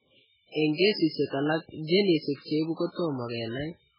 Eng' kesisiek alak genisiek cheibu kotoma kenai